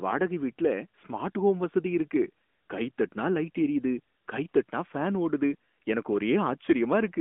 வாடகை வீட்ல smart home வசதி இருக்கு, கைதட்டனா லைட் எரியுது, கைதட்டனா ஃபேன் ஓடுது, எனக்கு ஒரே ஆச்சரியமா இருக்கு!